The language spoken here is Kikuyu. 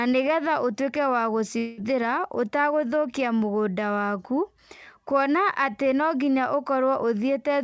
nĩgetha ũtuĩke wa gũcihũthĩra, ũtagũthukia mũgũnda waku, kuona atĩ no nginya ũkorwo ũthiĩte